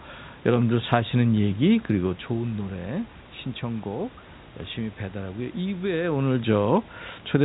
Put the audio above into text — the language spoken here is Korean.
여러분들 사시는 얘기, 그리고 좋은 노래, 신청곡, 열심히 배달하고요. 2부에 오늘 저 초대